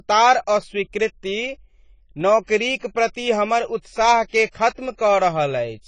लगातार अस्वीकृति नौकरीक प्रति हमर उत्साहकेँ खत्म कऽ रहल अछि।